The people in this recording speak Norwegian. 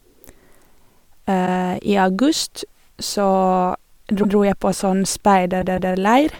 I august så dro jeg på sånn speiderleir.